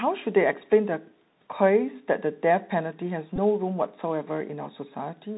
how should they explain their that the death penalty has no room whatsoever in our society